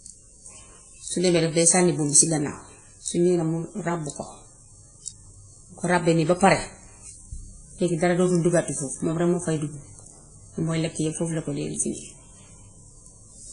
Su demee daf dee sànni bul bi si gannaaw suy mu ràbbu ko. Bu ko ràbbee nii ba pare. Léegi dara dootul duggati foofu, moom rekk moo fau duggu. Lu moo lekk yépp foofu la ko dee difini.